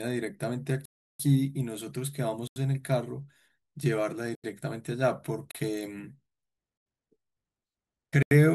directamente aquí y nosotros que vamos en el carro llevarla directamente allá, porque mm, creo,